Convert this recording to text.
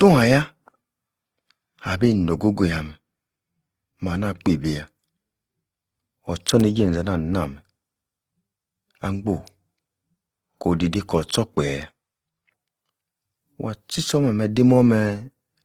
ayah, abi no-go-go yah-meh mah-nah-kpebi, or-tchorneije enza-inam angbo'h ko-odi-dei kor-tchor-kpe yah, wah tchi-tchor meh-meh-dumor meh